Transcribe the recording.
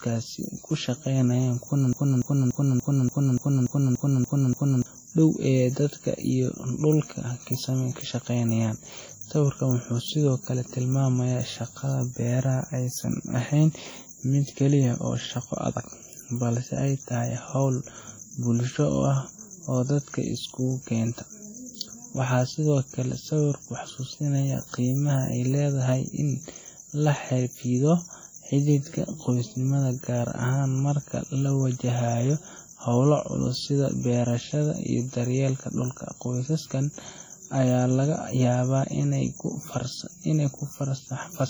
qoyskaasi ku shaqeeyaan kuna dhow ee dadka iyo dhulka ay ka shaqeeyaan. Sawirkan wuxuu sidoo kale tilmaamayaa in shaqada beeraha aysan ahayn mid keliya oo shaqo adag, balse ay tahay hawl bulsho oo dadka iskugu keenta. Waxaa sidoo kale sawirku xusuusinayaa qiimaha ay leedahay in la xafido xidhiidhka qoysnimado, gaar ahaan marka la wajahayo hawlo culus sida beerashada iyo daryeelka dhulka. Qoysaskan ayaa laga yaabaa inay ku